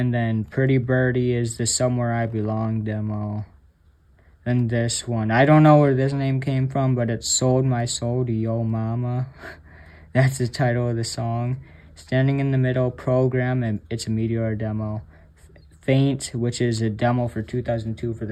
and then Pretty Birdie is the Somewhere I Belong demo. Than this one, I don't know where this name came from, but it's Sold My Soul to Yo Mama. That's the title of the song. Standing in the Middle program, and it's a Meteor demo. Faint, which is a demo for 2002 for the